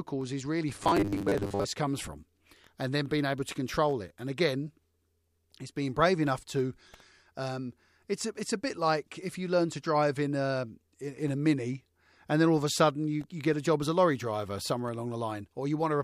vocals is really finding where the voice comes from and then being able to control it. And again, it's being brave enough to. Um, it's a, it's a bit like if you learn to drive in a in, a mini and then all of a sudden you, you get a job as a lorry driver somewhere along the line, or you want to